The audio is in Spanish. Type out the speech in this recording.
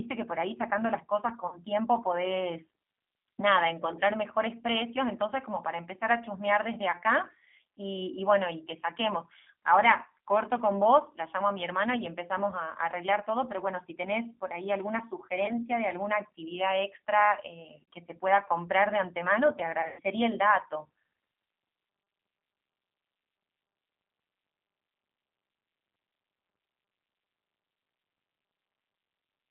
viste que por ahí sacando las cosas con tiempo podés nada, encontrar mejores precios, entonces como para empezar a chusmear desde acá y, y bueno, y que saquemos. Ahora corto con vos, la llamo a mi hermana y empezamos a, a arreglar todo, pero bueno, si tenés por ahí alguna sugerencia de alguna actividad extra eh, que se pueda comprar de antemano, te agradecería el dato.